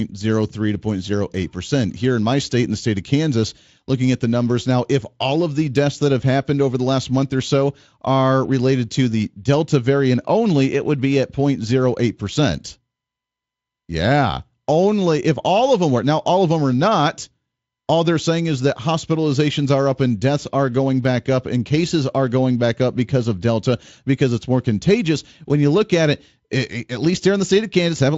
to 0.08%. Here in my state, in the state of Kansas, looking at the numbers now, if all of the deaths that have happened over the last month or so are related to the Delta variant only, it would be at 0.08%. Yeah, only if all of them were. Now, all of them are not, all they're saying is that hospitalizations are up and deaths are going back up and cases are going back up because of Delta, because it's more contagious. When you look at it, at least here in the state of Kansas, I haven't